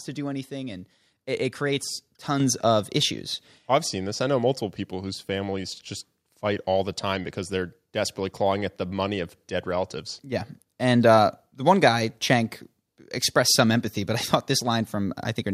to do anything and it, it, creates tons of issues i've seen this i know multiple people whose families just fight all the time because they're desperately clawing at the money of dead relatives yeah and uh, the one guy Cenk express some empathy, but I thought this line from I think her